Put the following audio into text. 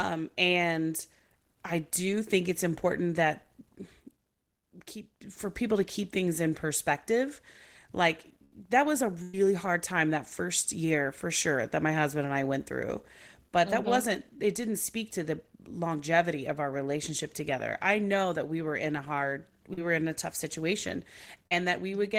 Um, and I do think it's important that keep for people to keep things in perspective. Like that was a really hard time that first year for sure that my husband and I went through. But that mm-hmm. wasn't it didn't speak to the longevity of our relationship together. I know that we were in a hard we were in a tough situation and that we would